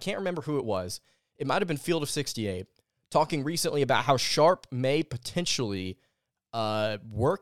can't remember who it was. It might have been Field of 68 talking recently about how Sharpe may potentially uh, work